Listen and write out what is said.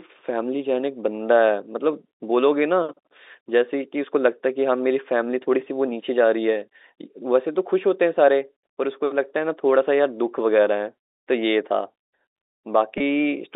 family Jain एक बंदा है मतलब बोलोगे ना जैसे कि उसको लगता है कि हाँ मेरी फैमिली थोड़ी सी वो नीचे जा रही है वैसे तो खुश होते हैं सारे पर उसको लगता है ना थोड़ा सा यार दुख वगैरह है तो ये था बाकी